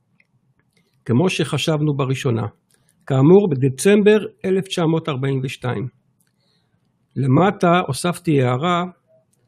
כמו שחשבנו בראשונה. כאמור, בדצמבר 1942. למטה הוספתי הערה